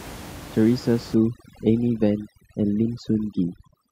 Teresa Hsu Amy Van and Lim Sun Gee